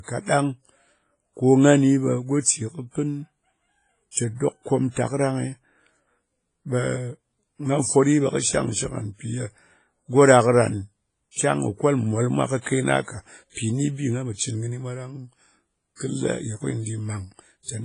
kaɗang ko ngani, ɓe go ce kɨ pɨn te dok komtak rang-e, ɓe nga fwot ɗi, ɓe kɨ shangshɨk ngan, mpì ye go ɗa karan can kɨ kolm mòl mwa kake na ka, mpì ni bi nga po cɨn kɨni mwa ɗang kɨ la-e kɨy nɗì màng teni,